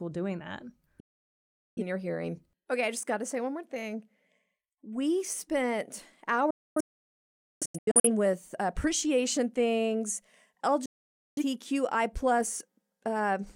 doing that. you're hearing. Okay, I just got to say one more thing we spent hours at the school board meeting dealing with appreciation things, LGBTQI plus uh,